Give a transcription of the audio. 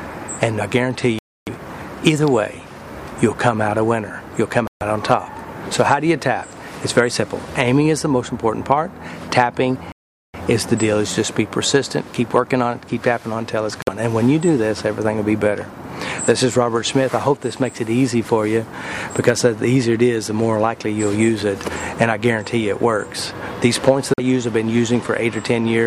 And I guarantee you, either way, you'll come out a winner you'll come out on top. So how do you tap? It's very simple. Aiming is the most important part. Tapping is the deal. Is just be persistent, keep working on it, keep tapping on until it's gone. And when you do this, everything will be better. This is Robert Smith. I hope this makes it easy for you because the easier it is, the more likely you'll use it, and I guarantee you it works. These points that I use I've been using for eight or ten years.